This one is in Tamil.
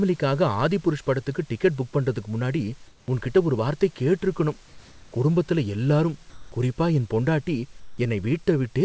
ஃபேமிலிக்காக "ஆதிபுருஷ்" படத்துக்கு டிக்கெட் புக் பண்றதுக்கு முன்னாடி உன்கிட்ட ஒரு வார்த்தை கேட்டிருக்கணும். குடும்பத்துல எல்லாரும் குறிப்பா என் பொண்டாட்டி என்னை வீட்டை விட்டே